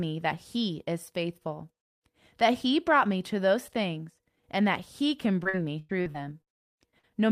me that He is faithful, that He brought me to those things, and that He can bring me through them, no